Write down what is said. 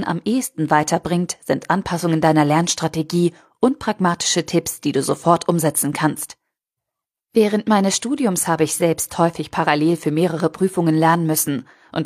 am ehesten weiterbringt, sind Anpassungen deiner Lernstrategie und pragmatische Tipps, die du sofort umsetzen kannst. Während meines Studiums habe ich selbst häufig parallel für mehrere Prüfungen lernen müssen und